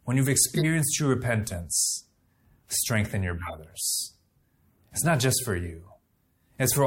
when you've experienced true repentance, strengthen your brothers." It's not just for you. It's for